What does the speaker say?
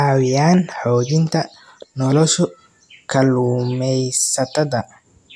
caawiyaan xoojinta nolosha kalluumaysatada.